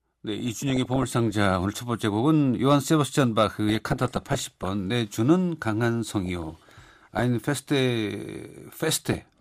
이준영의 보물상자 오늘 첫 번째 곡은 요한 세바스찬 바흐의 칸타타 80번 내 주는 강한 성이요 아인 페스테 페스테